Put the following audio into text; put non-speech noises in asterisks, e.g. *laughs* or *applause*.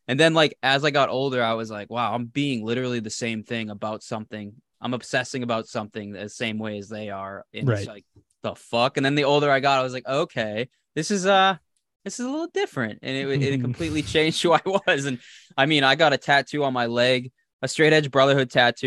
And then like as I got older, I was like, wow, I'm being literally the same thing about something. I'm obsessing about something the same way as they are. And right. it's like the fuck. And then the older I got, I was like, okay, this is uh this is a little different. And it it *laughs* completely changed *laughs* who I was. And I mean, I got a tattoo on my leg, a straight edge brotherhood tattoo